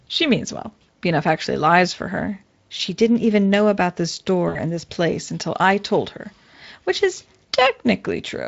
she means well. Binof actually lies for her. She didn't even know about this door and this place until I told her, which is technically true,